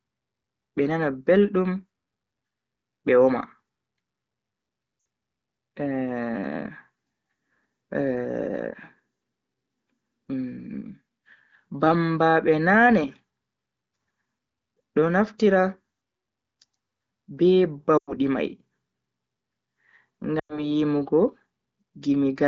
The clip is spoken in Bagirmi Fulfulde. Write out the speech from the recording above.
be nana beldum be woma. bambaabe nane do naftira be baudi mai ngam yimugo gimi